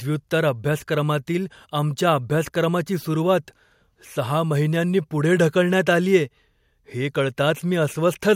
पदव्युत्तर अभ्यासक्रमातील आमच्या अभ्यासक्रमाची सुरुवात सहा महिन्यांनी पुढे ढकलण्यात आलीये हे कळताच मी अस्वस्थ